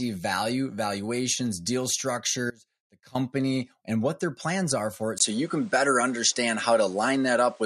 value, valuations, deal structures, company, and what their plans are for it so you can better understand how to line that up